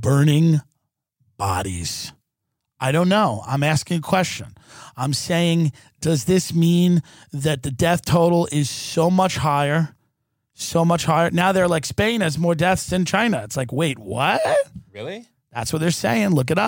burning bodies i don't know i'm asking a question i'm saying does this mean that the death total is so much higher so much higher now they're like spain has more deaths than china it's like wait what really that's what they're saying look it